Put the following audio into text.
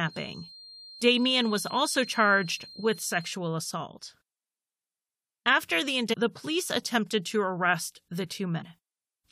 kidnapping. Damian was also charged with sexual assault. After the indictments the police attempted to arrest the two men.